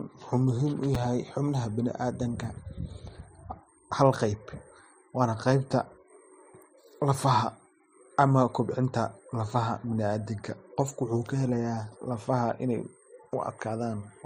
waxuu muhiim u yahay xubnaha biniadamka hal qayb waana qaybta lafaha ama kobcinta lafaha ibnidamka qofka waxuu kahelaya lafaha inay u adkaadan